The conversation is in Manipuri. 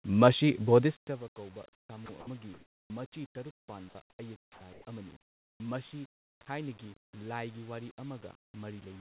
ꯃꯁꯤ ꯕꯣꯙꯤꯁꯠꯇꯚ ꯀꯧꯕ ꯁꯥꯃꯨ ꯑꯃꯒꯤ ꯃꯆꯤ ꯇꯔꯨꯛ ꯄꯥꯟꯕ ꯑꯌꯦꯛꯄ ꯂꯥꯏ ꯑꯃꯅꯤ, ꯃꯁꯤ ꯊꯥꯏꯅꯒꯤ ꯂꯥꯏꯒꯤ ꯋꯥꯔꯤ ꯑꯃꯒ ꯃꯔꯤ